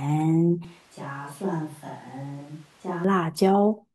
盐、加蒜粉、加辣椒，